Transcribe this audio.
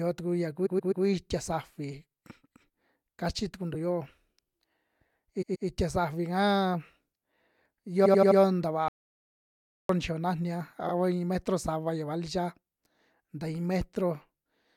tuku ya kuu itia safi kachi tukuntu yoo, itia safi'ka iyo nta vaa ni xiyo najnia a ko iin metro sava ya vali chaa, nta iin metro